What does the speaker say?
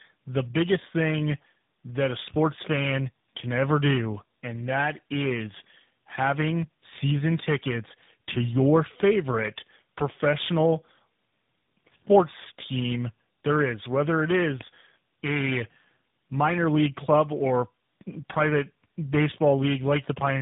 the biggest thing that a sports fan can ever do, and that is having season tickets to your favorite professional sports team there is, whether it is a minor league club or private baseball league like the Pioneer